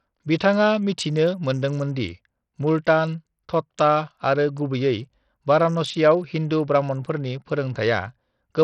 "बिथाङा मिथिनो मोन्दोंमोनदि मुल्तान, ठट्टा आरो गुबैयै वाराणसीआव हिंदू ब्राह्मणफोरनि फोरोंथाया